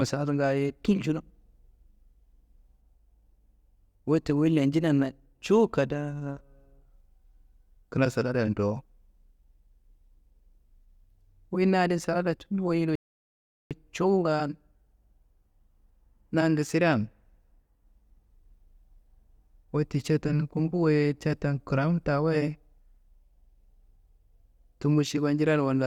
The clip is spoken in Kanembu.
salungayi kinjinu wette wuyi lenjinnayi cuwu kadaa kina salado do wuyi nadin salad tumiwayiro cuwu nga nangu sidan, wette ca taa kumbu wayi ca taa kiram taa wayi tumu šuwa njiral wola